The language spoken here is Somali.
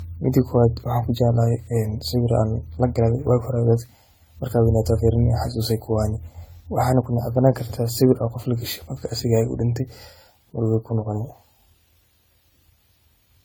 Mida kowaad waxan kujeclaha sawir lagalay waa hore markad weynato wad firini xasus ayey kuahani waxana kunecbani karta sawir ad qof lagashay qofki asaga ahayna uu dinte murugo ayey kunoqoni.